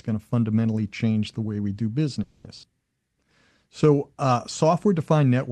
going to fundamentally change the way we do business. So, uh, software defined